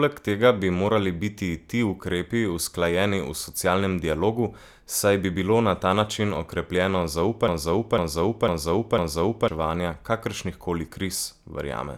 Poleg tega bi morali biti ti ukrepi usklajeni v socialnem dialogu, saj bi bilo na ta način okrepljeno zaupanje, reševanja kakršnihkoli kriz, verjame.